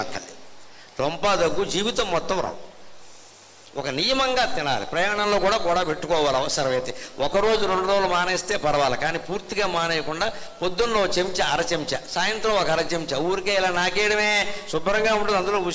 అక్కర్లేదు రొంప దగ్గు జీవితం మొత్తం రావు ఒక నియమంగా తినాలి ప్రయాణంలో కూడా కూడా పెట్టుకోవాలి అవసరమైతే ఒకరోజు రెండు రోజులు మానేస్తే పర్వాలి కానీ పూర్తిగా మానేయకుండా పొద్దున్న ఒక చెంచా అర చెంచా సాయంత్రం ఒక అర చెంచా ఊరికే ఇలా నాకేయడమే శుభ్రంగా ఉంటుంది అందులో